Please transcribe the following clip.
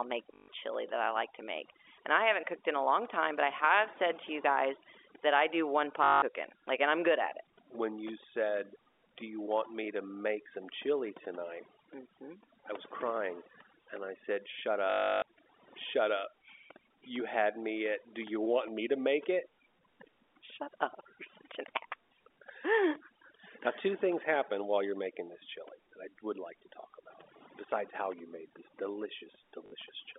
make chili that I like to make. And I haven't cooked in a long time, but I have said to you guys that I do one pot cooking. Like, and I'm good at it. When you said, Do you want me to make some chili tonight? Mm-hmm. I was crying and I said, Shut up. Shut up. You had me at, Do you want me to make it? Shut up. You're such an ass. now, two things happen while you're making this chili that I would like to talk about, besides how you made this delicious, delicious chili.